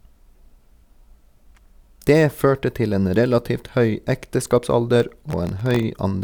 Det førte til en relativt høy ekteskapsalder og en høy